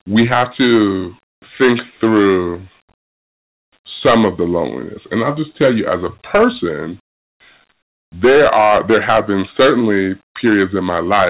we have to think through some of the loneliness. And I'll just tell you as a person, there are there have been certainly periods in my life